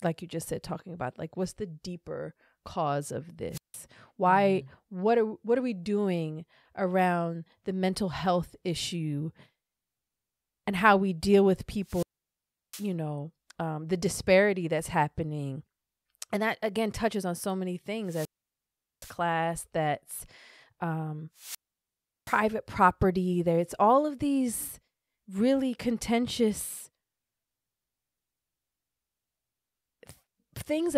like you just said talking about like what's the deeper cause of this why mm what are what are we doing around the mental health issue and how we deal with people know um, the disparity that's happening and that again touches on so many things class that's um, private property there it's all of these really contentious things